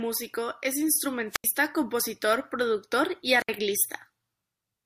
músico es instrumentista, compositor, productor y arreglista.